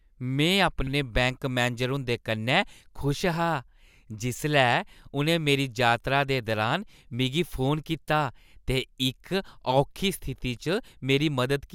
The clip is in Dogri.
में अपने बैंक मैनेजर हुंदे कन्नै खुश हा जिसलै उʼनें मेरी यात्रा दे दुरान मिगी फोन कीता ते इक औखी स्थिति च मेरी मदद